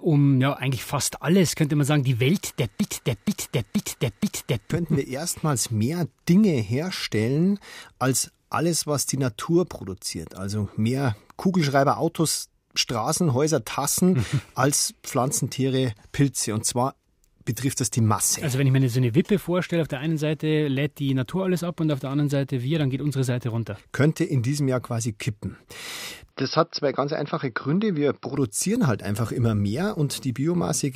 um ja, eigentlich fast alles, könnte man sagen, die Welt der könnten wir erstmals mehr Dinge herstellen als alles, was die Natur produziert. Also mehr Kugelschreiber, Autos, Straßen, Häuser, Tassen als Pflanzen, Tiere, Pilze. Und zwar betrifft das die Masse. Also wenn ich mir so eine Wippe vorstelle, auf der einen Seite lädt die Natur alles ab und auf der anderen Seite wir, dann geht unsere Seite runter. Könnte in diesem Jahr quasi kippen. Das hat zwei ganz einfache Gründe. Wir produzieren halt einfach immer mehr und die Biomasse